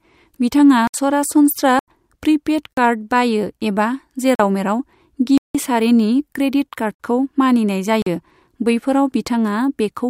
बिथाङा सरासनस्रा prepaid card बायो एबा जेराव मेराव गिबि सारिनि क्रेडिट कार्डखौ मानिनाय जायो बैफोराव बिथाङा बेखौ